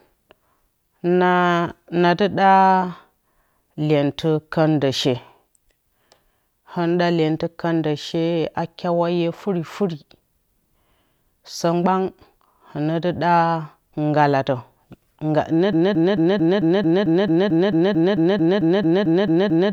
nadɨ ɗa a lyentɨ kǝndǝ she, hɨn ɗa lyentɨ kǝndǝ she hɨn ɗa lyentɨ kǝndǝ she a kyewaye furifurisǝ mgban hɨnǝ dɨ ɗa ngalatǝ hɨnǝ